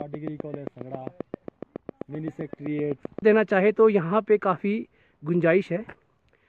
degree college Sangrah mini secretariat देना चाहे तो यहाँ पे काफ़ी गुंजाइश है